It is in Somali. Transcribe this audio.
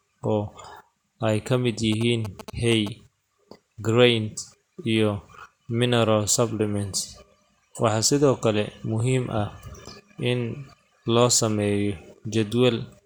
oo ay ka mid yihiin hay, grains, iyo mineral supplements. Waxaa sidoo kale muhiim ah in loo sameeyo jadwal